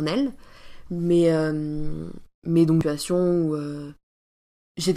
mais mais donc situations où j'étais